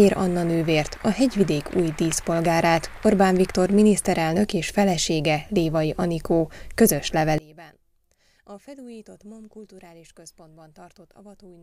Anna nővért, a hegyvidék új díszpolgárát, Orbán Viktor miniszterelnök és felesége Lévai Anikó közös levelében. A felújított MOM kulturális központban tartott